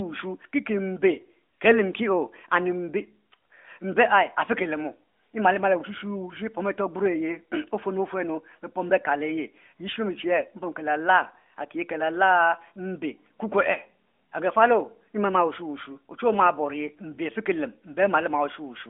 wushu kiki dzang mbe ki ki mbe akemki o mbe a afeki lemu emaki male wushu wushui are ajburo ayi yi shim emi che e mpomo ke la lo mbe ku kue agufualo ochuwue oma boni yi mbe afe ki lem ama ma wushu wushu